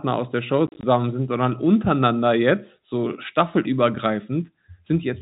aus der Show zusammen sind, sondern untereinander jetzt, so staffelübergreifend, sind die jetzt